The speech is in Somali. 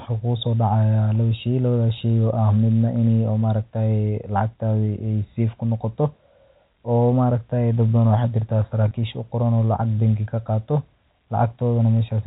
waxaa kugu soo dacaaya laba sheey, labadaas sheey oo ah, midna inaay lacagtaadi safe kunoqoto, oo dad badan oo waxaa jirtaa saraakiisha uqoran oo lacag banki kaqaato, lacagtoodana meeshaas